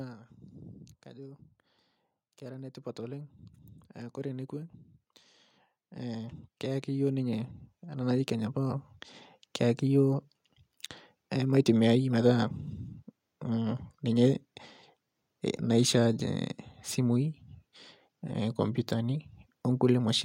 naakajo kera netipat oleng, Kore nekwe keyaki yuo ninye ana naji Kenya power keyaki yuo maitumiai metaa ninye naishaj simui, komputani onkule